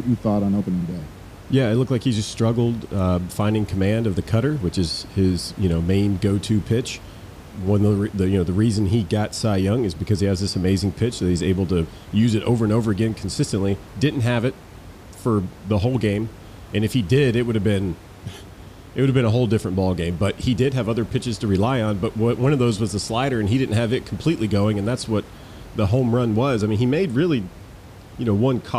you thought on opening day yeah, it looked like he just struggled uh, finding command of the cutter, which is his you know main go-to pitch. One of the, the, you know the reason he got Cy Young is because he has this amazing pitch that he's able to use it over and over again consistently. Didn't have it for the whole game, and if he did, it would have been it would have been a whole different ball game. But he did have other pitches to rely on. But what, one of those was the slider, and he didn't have it completely going, and that's what the home run was. I mean, he made really you know, one